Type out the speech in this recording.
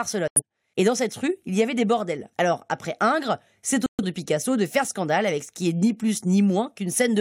Barcelone. Et dans cette rue, il y avait des bordels. Alors, après Ingres, c'est au de Picasso de faire scandale avec ce qui est ni plus ni moins qu'une scène de